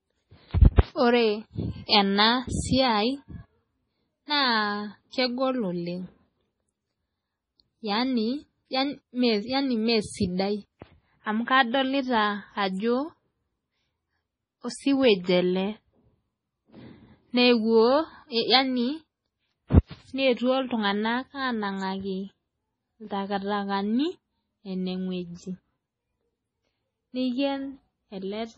Ore enaa siai naa kegol oleng'. Yaani mesidai. Amu kadolita ajo osiwej ele. Nee ewuo yaani netuo iltung'ana anang'aku iltaktakani ene weji. Niken ele